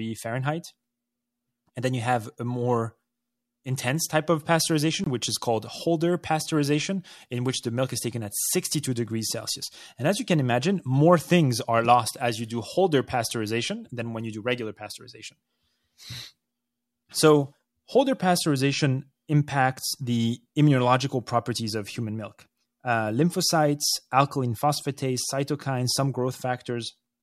Fahrenheit. And then you have a more intense type of pasteurization, which is called holder pasteurization, in which the milk is taken at 62 degrees Celsius. And as you can imagine, more things are lost as you do holder pasteurization than when you do regular pasteurization. So, holder pasteurization impacts the immunological properties of human milk. Uh, lymphocytes, alkaline phosphatase, cytokines, some growth factors,